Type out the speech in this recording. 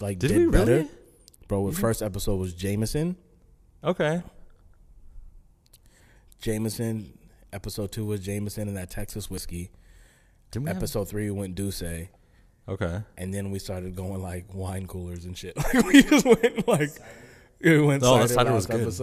like did, did we really? Better. Bro, the mm-hmm. first episode was Jameson. Okay. Jameson. Episode two was Jameson and that Texas whiskey. Didn't we have- three went Douce. Okay. And then we started going like wine coolers and shit. Like we just went like it went. No, cider, cider was good. Episode.